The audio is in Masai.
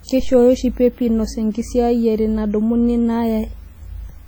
keishooyo oshi pepinos enkisiayiare nadumuni neyae